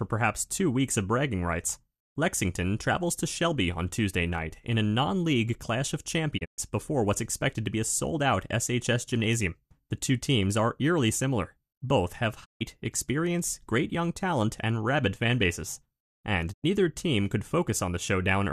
for perhaps two weeks of bragging rights. Lexington travels to Shelby on Tuesday night in a non league clash of champions before what's expected to be a sold out SHS gymnasium. The two teams are eerily similar. Both have height, experience, great young talent, and rabid fan bases. And neither team could focus on the showdown